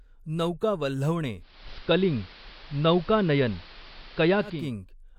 नौका वल्हवणे, स्कलिंग, नौकानयन, कयाकिंग